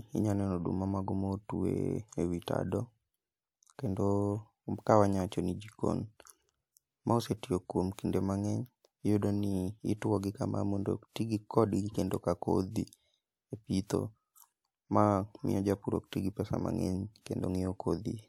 inya neno oduma mago ma otwe ewi tado, kendo ka wanya wacho ni jikon. Ma osetiyo kuom kinde mang'eny, iyudo ni ituogi kama mondo tigi kodgi kendo ka kodhi e pitho. Ma miyo japur ok ti gi pesa mang'eny kendo ng'iewo kodho